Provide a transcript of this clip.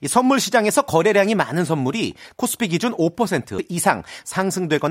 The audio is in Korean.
이 선물시장에서 거래량이 많은 선물이 코스피 기준 5%, 이상 상승되거나